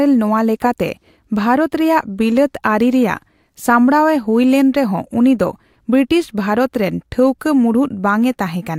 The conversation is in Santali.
ᱱᱚᱣᱟ ᱞᱮᱠᱟᱛᱮ ᱵᱷᱟᱨᱚᱛ ᱨᱮᱭᱟᱜ ᱵᱤᱞᱟᱹᱛ ᱟᱹᱨᱤ ᱨᱮᱭᱟᱜ ᱥᱟᱸᱵᱲᱟᱣᱮ ᱦᱩᱭ ᱞᱮᱱ ᱨᱮᱦᱚᱸ ᱩᱱᱤᱫᱚ ᱵᱨᱤᱴᱤᱥ ᱵᱷᱟᱨᱚᱛ ᱨᱮᱱ ᱴᱷᱟᱹᱣᱠᱟᱹ ᱢᱩᱬᱩᱫ ᱵᱟᱝᱮ ᱛᱟᱦᱮᱸᱠᱟᱱᱟ